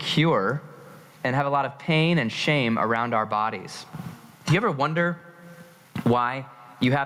insecure and have a lot of pain and shame around our bodies. Do you ever wonder why you have